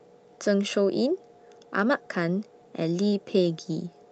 Zeng Shouyin Ahmad Khan and Lee Peh Gee